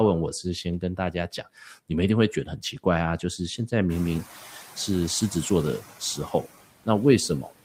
文，我是先跟大家讲，你们一定会觉得很奇怪啊，就是现在明明是狮子座的时候，那为什么